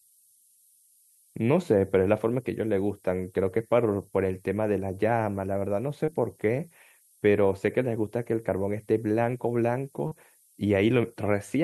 No sé, pero es la forma que a ellos les gustan. Creo que es por, por el tema de la llama, la verdad no sé por qué, pero sé que les gusta que el carbón esté blanco, blanco, y ahí lo, recién